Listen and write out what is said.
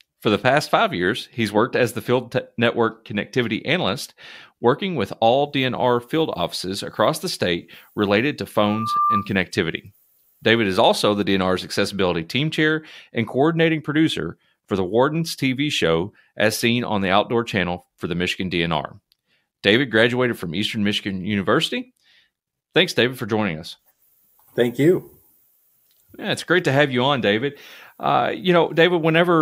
For the past five years, he's worked as the Field te- Network Connectivity Analyst, working with all DNR field offices across the state related to phones and connectivity. David is also the DNR's Accessibility Team Chair and coordinating producer for the Warden's TV show, as seen on the Outdoor Channel for the Michigan DNR. David graduated from Eastern Michigan University Thanks, David, for joining us. Thank you. Yeah, it's great to have you on, David. Uh, you know, David, whenever